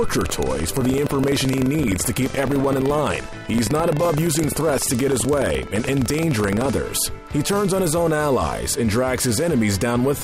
toys for the information he needs to keep everyone in line. He's not above using threats to get his way and endangering others. He turns on his own allies and drags his enemies down with